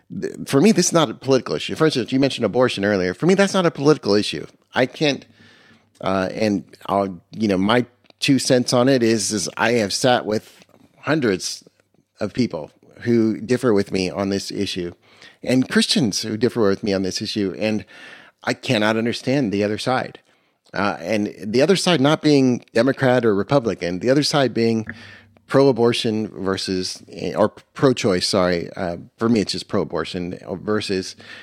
For me, this is not a political issue. For instance, you mentioned abortion earlier. For me, that's not a political issue. I can't, uh, and I'll, you know, my two cents on it is is I have sat with hundreds of people who differ with me on this issue and Christians who differ with me on this issue and I cannot understand the other side. Uh, and the other side not being Democrat or Republican, the other side being pro-abortion versus eh, or pro-choice. Sorry, uh, for me it's just pro-abortion versus